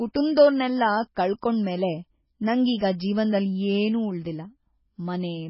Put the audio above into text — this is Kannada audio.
ಕುಟುಂಬ್ದೋರ್ನೆಲ್ಲ ಕಳ್ಕೊಂಡ್ಮೇಲೆ ನಂಗೀಗ ಜೀವನ್ದಲ್ಲಿ ಏನೂ ಉಳ್ದಿಲ್ಲ,